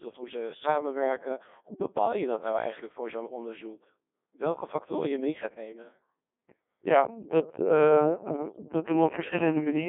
tot hoe ze samenwerken. Hoe bepaal je dat nou eigenlijk voor zo'n onderzoek? Welke factoren je mee gaat nemen? Ja, dat, eh, eh, dat doen we op verschillende